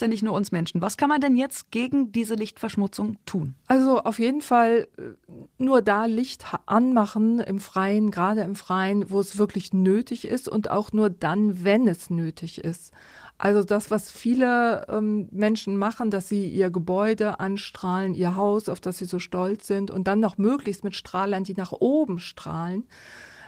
ja nicht nur uns Menschen. Was kann man denn jetzt gegen diese Lichtverschmutzung tun? Also auf jeden Fall äh, nur da Licht anmachen im Freien, gerade im Freien, wo es wirklich nötig ist und auch nur dann, wenn es nötig ist. Also das, was viele ähm, Menschen machen, dass sie ihr Gebäude anstrahlen, ihr Haus, auf das sie so stolz sind und dann noch möglichst mit Strahlern, die nach oben strahlen.